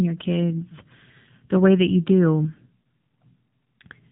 your kids the way that you do?